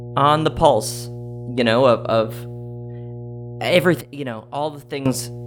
on the pulse you know of of everything you know all the things